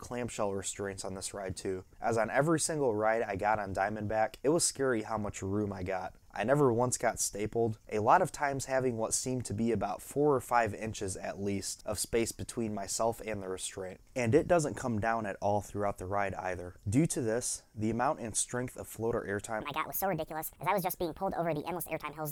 clamshell restraints on this ride too, as on every single ride I got on Diamondback, it was scary how much room I got. I never once got stapled, a lot of times having what seemed to be about 4 or 5 inches at least of space between myself and the restraint. And it doesn't come down at all throughout the ride either. Due to this, the amount and strength of floater airtime I got was so ridiculous as I was just being pulled over the endless airtime hills